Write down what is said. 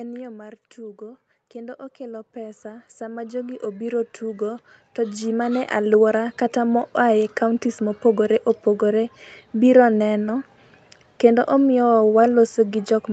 en yo mar tugo kendo okelo pesa saa ma jogi obiro tugo to ji mane aluora kata mohae counties ma opogore opogore biro neno. Kendo omiyo waloso gi jokma